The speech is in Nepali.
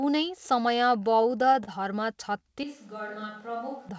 कुनै समय बौद्ध धर्म छत्तिसगढमा प्रमुख